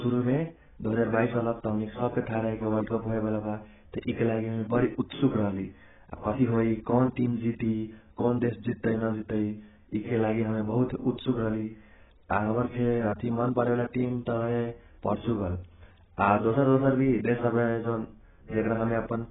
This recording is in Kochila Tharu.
सुरूसुरूमे दु हाजार बाइस अलक त हमनीके सबके थाह रहे कि वर्ल्ड कप होएबाला बा त इके लागि हमे बरी उत्सुक रहली, आब कथी होइ कौन टीम जीती कौन देश जित्तै न जित्तै त इके लागि हमे बहुत उत्सुक रहली। आ हमर फेर अथि मन परेवाला टीम त रहे पोर्चुगल । आ दोसर दोसर भी देश सब रहे जौन जेक्रा हमे अपन